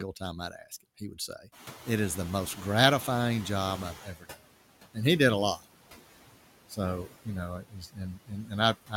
time I'd ask him, he would say, "It is the most gratifying job I've ever done," and he did a lot. So you know, and and, and I, I